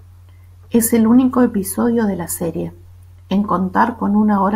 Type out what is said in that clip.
Es el único episodio de la serie, en contar con una hora